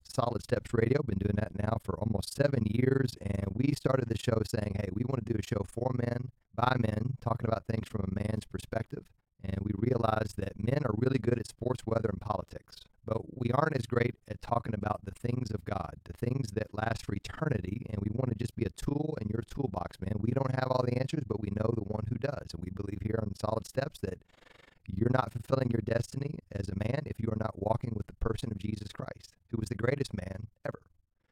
Solid Steps Radio. Been doing that now for almost seven years, and we started this show saying, "Hey, we want to do a show for men, by men, talking about things from a man's perspective." and we realize that men are really good at sports, weather, and politics, but we aren't as great at talking about the things of God, the things that last for eternity. And we want to just be a tool in your toolbox, man. We don't have all the answers, but we know the one who does. And we believe here on Solid Steps that you're not fulfilling your destiny as a man if you are not walking with the person of Jesus Christ, who was the greatest man ever.